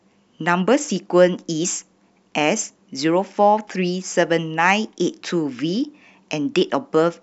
number sequence is S zero four three seven nine eight two V and date of birth